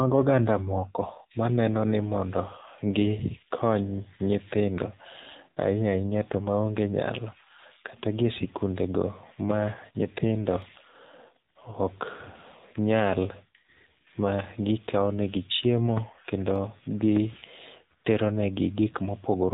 mag oganda moko manenoni mondo gi kony nyithindo. Ainya ainya to ma onge nyalo. Kata gi esikundego ma nyithindo ok nyal ma gikawonegi chiemo kendo gi teronegi gik mopogore